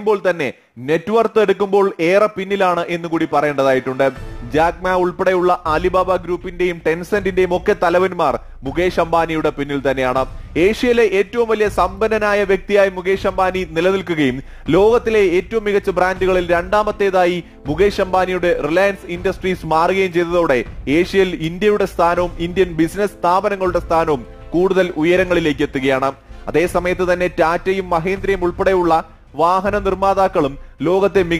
തന്നെ നെറ്റ്വർത്ത് എടുക്കുമ്പോൾ ഏറെ പിന്നിലാണ് എന്ന് കൂടി പറയേണ്ടതായിട്ടുണ്ട് ജാക്മ ഉൾപ്പെടെയുള്ള അലിബാബ ഗ്രൂപ്പിന്റെയും ടെൻസെന്റിന്റെയും ഒക്കെ തലവന്മാർ മുകേഷ് അംബാനിയുടെ പിന്നിൽ തന്നെയാണ് ഏഷ്യയിലെ ഏറ്റവും വലിയ സമ്പന്നനായ വ്യക്തിയായി മുകേഷ് അംബാനി നിലനിൽക്കുകയും ലോകത്തിലെ ഏറ്റവും മികച്ച ബ്രാൻഡുകളിൽ രണ്ടാമത്തേതായി മുകേഷ് അംബാനിയുടെ റിലയൻസ് ഇൻഡസ്ട്രീസ് മാറുകയും ചെയ്തതോടെ ഏഷ്യയിൽ ഇന്ത്യയുടെ സ്ഥാനവും ഇന്ത്യൻ ബിസിനസ് സ്ഥാപനങ്ങളുടെ സ്ഥാനവും കൂടുതൽ ഉയരങ്ങളിലേക്ക് എത്തുകയാണ് അതേസമയത്ത് തന്നെ ടാറ്റയും മഹേന്ദ്രയും ഉൾപ്പെടെയുള്ള വാഹന നിർമ്മാതാക്കളും ലോകത്തെ